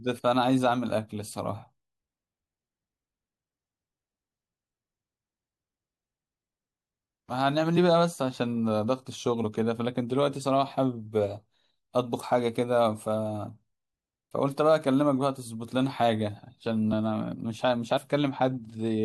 فانا عايز اعمل اكل الصراحه هنعمل ايه بقى بس عشان ضغط الشغل وكده فلكن دلوقتي صراحه حابب اطبخ حاجه كده ف فقلت بقى اكلمك بقى تظبط لنا حاجه عشان انا مش ع... مش اكلم حد